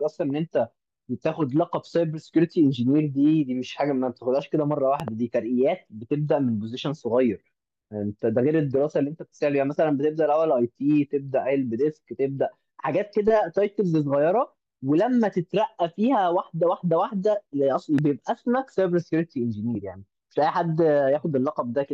اصلا ان انت بتاخد لقب سايبر سكيورتي انجينير دي دي مش حاجه ما بتاخدهاش كده مره واحده دي ترقيات بتبدا من بوزيشن صغير انت ده غير الدراسه اللي انت بتسال يعني مثلا بتبدا الاول اي تي تبدا قلب ديسك تبدا حاجات كده تايتلز صغيره ولما تترقى فيها واحده واحده واحده اللي اصلا بيبقى اسمك سايبر سكيورتي انجينير يعني مش اي حد ياخد اللقب ده